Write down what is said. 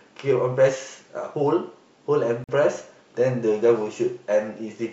keep on press uh hold hold and press then the guy will shoot and is